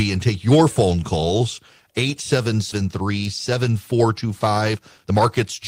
be and take your phone calls. 877-973-7425. The market's